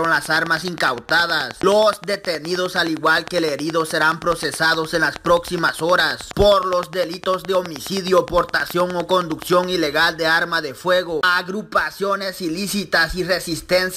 las armas incautadas. Los detenidos al igual que el herido serán procesados en las próximas horas por los delitos de homicidio, portación o conducción ilegal de arma de fuego, agrupaciones ilícitas y resistencia